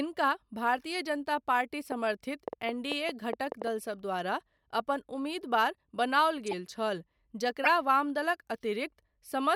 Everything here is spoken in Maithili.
हिनका भारतीय जनता पार्टी समर्थित एन॰डी॰ए॰ घटक दलसब द्वारा अपन उम्मीदवार बनाओल गेल छल जकरा वामदलक अतिरिक्त समस्त